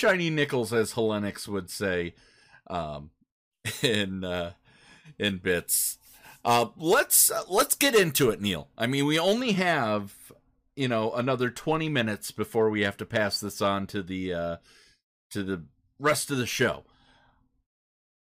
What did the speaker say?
shiny nickels, as hellenix would say, um, in uh, in bits. Uh, let's uh, let's get into it, Neil. I mean, we only have you know another twenty minutes before we have to pass this on to the uh, to the rest of the show